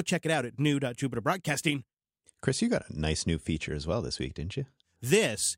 check it out at new.jupiterbroadcasting. Chris, you got a nice new feature as well this week, didn't you? This